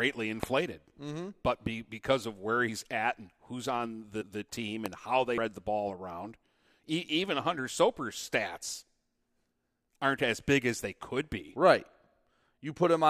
greatly inflated. Mm-hmm. But be, because of where he's at and who's on the, the team and how they spread the ball around, e- even Hunter Soper's stats aren't as big as they could be. Right. You put him on